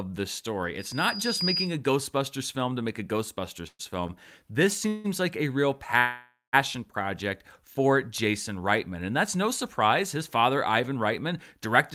of the story. It's not just making a Ghostbusters film to make a Ghostbusters film. This seems like a real passion project for Jason Reitman. And that's no surprise. His father, Ivan Reitman, directed